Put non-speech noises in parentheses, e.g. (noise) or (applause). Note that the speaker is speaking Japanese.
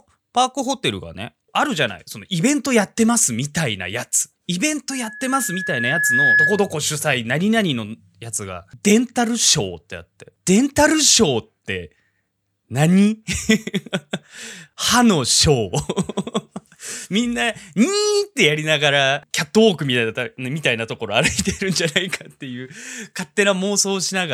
パークホテルがね、あるじゃないそのイベントやってますみたいなやつイベントやってますみたいなやつのどこどこ主催何々のやつがデンタルショーってあってデンタルショーって何 (laughs) 歯のショー (laughs) みんな、にーってやりながら、キャットウォークみたいな、みたいなところ歩いてるんじゃないかっていう、勝手な妄想をしなが